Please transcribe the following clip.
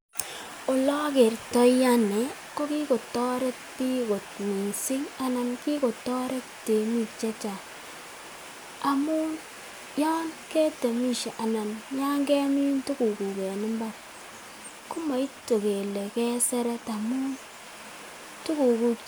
Ole ogertoi ane ko kigotoret biik kot mising anan kigotoret temik che chang amun yon ketemishe anan yan kemin tugukuk en mbar komaite kele keseret amun tugukuk